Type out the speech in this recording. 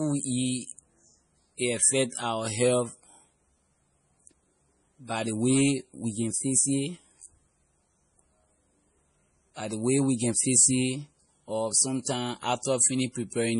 we eat a affect our health by ley way we can fix it by ley way we can fix it or sometime after finish preparing